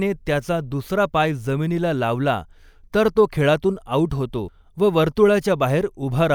त्याचा दुसरा पाय जमीनीला लावला तर तो खेळातून आउट होतो व वर्तुळाच्या बाहेर ऊभा